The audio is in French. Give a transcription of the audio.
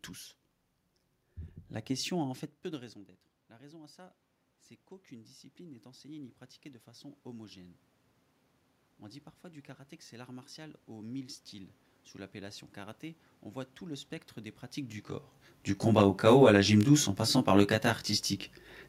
tous La question a en fait peu de raison d'être. La raison à ça c'est qu'aucune discipline n'est enseignée ni pratiquée de façon homogène. On dit parfois du karaté que c'est l'art martial aux mille styles. Sous l'appellation karaté, on voit tout le spectre des pratiques du corps, du combat au chaos à la gym douce en passant par le kata artistique.